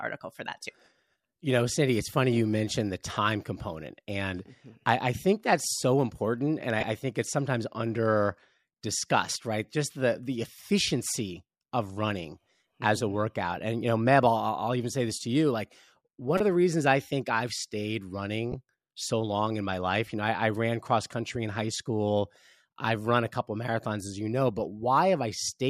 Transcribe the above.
article for that too you know, Cindy, it's funny you mentioned the time component. And mm-hmm. I, I, think that's so important. And I, I think it's sometimes under discussed, right? Just the the efficiency of running as a mm-hmm. workout. And you know, Meb, I'll, I'll even say this to you. Like one of the reasons I think I've stayed running so long in my life, you know, I, I ran cross country in high school. I've run a couple marathons, as you know, but why have I stayed